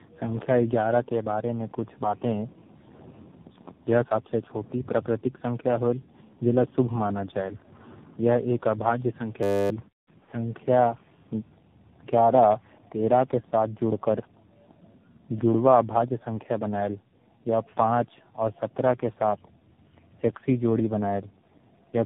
कई धर्म अउ अंक शास्त्र म ग्यारह नंबर के महत्ता हावय। एला मास्टर नंबर माने जाथे। नंबर ग्यारह के महत्ता । हिन्दू धर्म म ग्यारह नंबर के बिसेस महत्ता हे। भगवान शिव के ग्यारह रूप ल ग्यार रूद्र केहे जाथे। अंक शास्त्र म ग्यारह ल